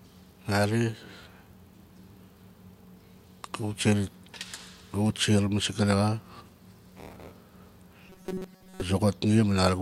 nari ka- ga wut siar masing kari xa gu soxot nia ma nari gu